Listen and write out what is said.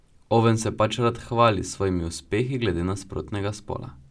Oven se pač rad hvali s svojimi uspehi glede nasprotnega spola.